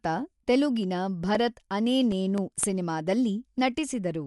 ತೆಲುಗಿನ ಭರತ್ ಅನೇ ನೇನು ಸಿನಿಮಾದಲ್ಲಿ ನಟಿಸಿದರು.